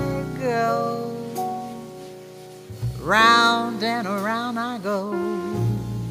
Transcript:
go, round and around I go.